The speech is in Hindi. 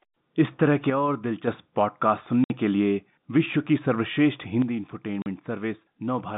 इस तरह के और दिलचस्प पॉडकास्ट सुनने के लिए विश्व की सर्वश्रेष्ठ हिंदी इंफरटेनमेंट सर्विस नव भारत